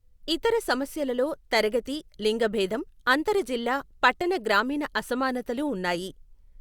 ఇతర సమస్యలలో తరగతి, లింగభేదం, అంతర జిల్లా, పట్టణ గ్రామీణ అసమానతలు ఉన్నాయి.